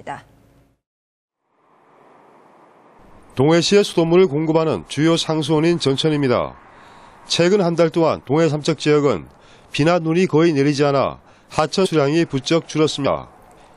동해시의 수돗물을 공급하는 주요 상수원인 전천입니다. 최근 한 달 동안 동해 삼척 지역은 비나 눈이 거의 내리지 않아 하천 수량이 부쩍 줄었습니다.